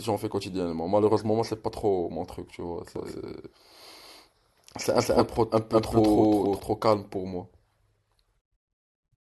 tu en fais quotidiennement. Malheureusement, moi, c'est pas trop mon truc, tu vois. C'est, c'est un, pro- un peu trop, trop, trop calme pour moi.